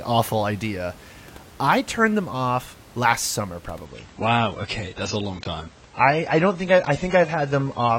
awful idea. I turned them off last summer, probably. Wow. Okay, that's a long time. I, I don't think I, I think I've had them off